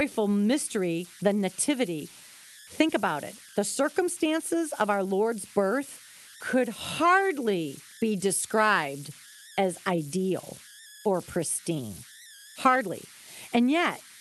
joyful mystery, the Nativity, think about it. The circumstances of our Lord's birth could hardly be described as ideal or pristine. Hardly. And yet,